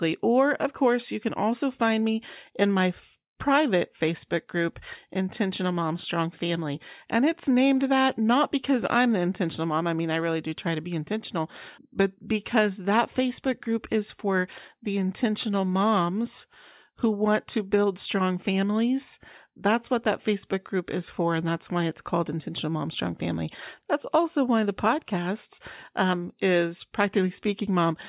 Or of course, you can also find me in my f- private Facebook group, Intentional Mom Strong Family. And it's named that not because I'm the intentional mom. I mean, I really do try to be intentional, but because that Facebook group is for the intentional moms who want to build strong families that's what that Facebook group is for. And that's why it's called Intentional Mom Strong Family. That's also why the podcasts, um, is practically speaking mom,